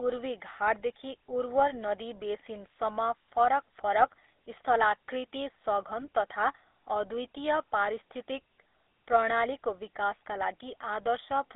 पूर्वी घाटदेखि उर्वर नदी बेसिनसम्म फरक फरक स्थलाकृति सघन तथा अद्वितीय पारिस्थितिक प्रणालीको विकासका लागि आदर्श